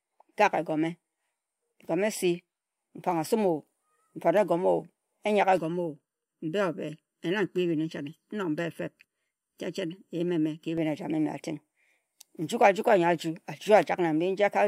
nkak egume nfangha-asum-o, eyaghe egume, nta-bi-o, kpe-njen kpe-njen-o mbe-o-be, me na nkpi ebhin-ni channe nne tat asik na akpi nji me na nkpi nji me-ating. Nn-ju-ga-ju-ga yor a-juk a-ju a-ji na mbi. Nji mkpu ghe